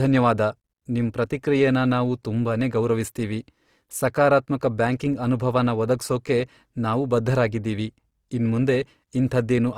ಧನ್ಯವಾದ. ನಿಮ್ ಪ್ರತಿಕ್ರಿಯೆನ ನಾವ್ ತುಂಬಾನೇ ಗೌರವಿಸ್ತೀವಿ. ಸಕಾರಾತ್ಮಕ ಬ್ಯಾಂಕಿಂಗ್ ಅನುಭವನ ಒದಗ್ಸೋದಕ್ಕೆ ನಾವು ಬದ್ಧರಾಗಿದೀವಿ. ಇನ್ಮುಂದೆ ಇಂಥದ್ದೇನೂ